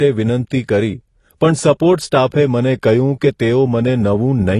વિનંતી કરી પણ સપોર્ટ સ્ટાફે મને કહ્યું કે તેઓ મને નવું નહીં